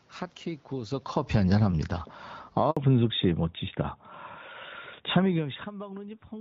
핫케이크 구워서 커피 한잔 합니다. 아, 분숙 씨, 멋지시다. 차미경 씨, 한방눈이